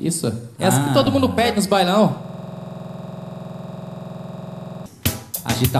Isso. É ah. assim que todo mundo pede nos bailão. agitadão